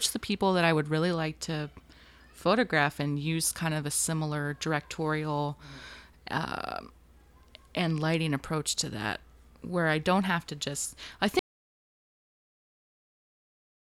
the people that I would really like to photograph and use kind of a similar directorial uh, and lighting approach to that, where I don't have to just. I think